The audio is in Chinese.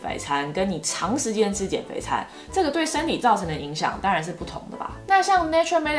肥餐，跟你长时间吃减肥餐，这个对身体造成的影响当然是不同的吧？那像 Nature